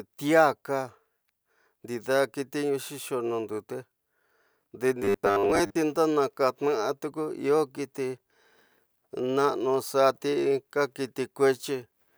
traka, ndida kiti ñu xi xa ñu ndute mindi ti’ara nweti nandaka tiku ñu iyo ñuti nasanu xakati inka kiti kutyi